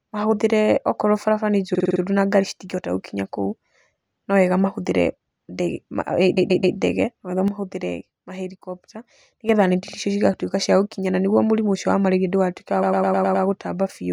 mahũthĩre, okorwo barabara nĩ njoru na ngari citingĩhota gũkinya kou, no wega mahũthĩre ndege kana mahũthĩre ma helicopter nĩgetha neti icio cigatuĩka cia gũkinya na nĩguo mũrimũ ũcio wa mararia ndũgatuĩke wa gũtamba biũ